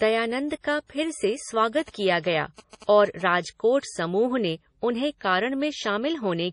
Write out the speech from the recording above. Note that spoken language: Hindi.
दयानंद का फिर से स्वागत किया गया और राजकोट समूह ने उन्हें कारण में शामिल होने